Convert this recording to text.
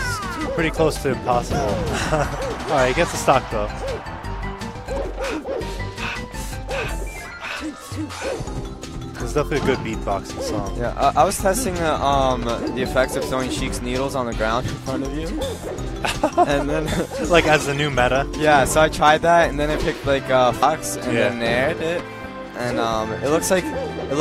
pretty close to impossible. All right, he gets a stock though. It's definitely a good beatboxing song. Yeah, uh, I was testing the, um, the effects of throwing Sheik's needles on the ground in front of you. and then... like as a new meta? Yeah, so I tried that, and then I picked like uh, Fox, and yeah. then nared it. And um, it looks like it